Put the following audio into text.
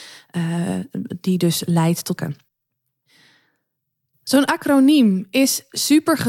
eh, die dus leidt tot maken. Zo'n acroniem is super